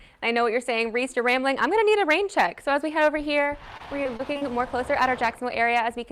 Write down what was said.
I know what you're saying, Reese, you're rambling. I'm going to need a rain check. So as we head over here, we're looking more closer at our Jacksonville area. As we can